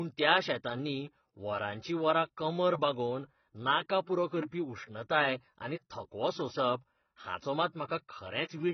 पूण त्या शेतांनी वरांचीं वरां कमर बागोवन, नाका पुरो करपी उश्णताय आनी थकवो सोंसप, हाचो मात म्हाका खरेंच वीट